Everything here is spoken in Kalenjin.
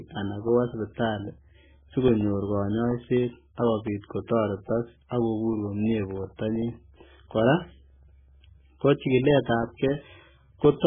anan kowoo sipitali sikonyor konyoiset akobit kotoretok ak kobur komie bortanyin koraa kochikiletabkei